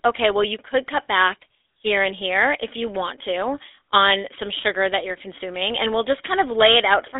okay well you could cut back here and here if you want to on some sugar that you're consuming and we'll just kind of lay it out for